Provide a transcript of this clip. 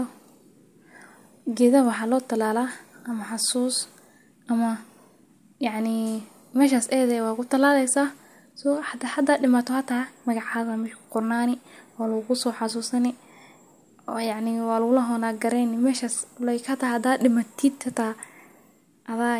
Gedaha waxa lotalala xasus ama yacni meshas ayada waku talaleysa xita hada dimato magacaagaa aya mesha kuqornani walaguga soxasusani o yacni walgu honor gareyni meshas like xata hada dimatid xata